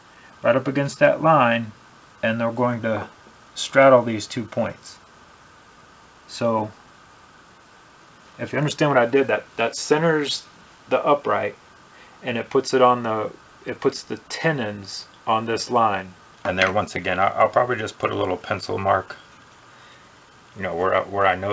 right up against that line, and they're going to straddle these two points. So if you understand what I did, that, that centers the upright and it puts it on the, it puts the tenons on this line. And there once again, I'll, I'll probably just put a little pencil mark, you know, where, where I know